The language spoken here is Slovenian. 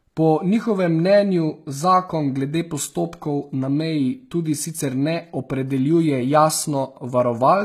Po njihovem mnenju zakon glede postopkov na meji tudi sicer ne opredeljuje jasno varovalk